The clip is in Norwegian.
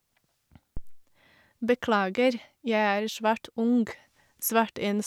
- Beklager, jeg er svært ung, svarte en